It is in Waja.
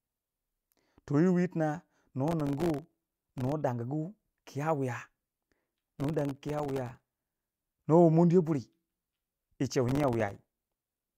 toyir wii tina nwa ningi nuwa dangu kiya wiya nuwa dangu kiya wiya nwa ba mondiya buri ẹ cheu nyiya wiya,